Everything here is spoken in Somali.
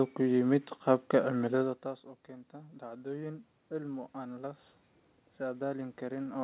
ku yimaadda qaababka cimilada, taas oo keenta dhacdooyin cimilo oo aan la saadaalin karin oo